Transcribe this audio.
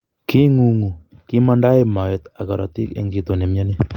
Kiingungu, kimaandae moet ak korotik eng chito ne miani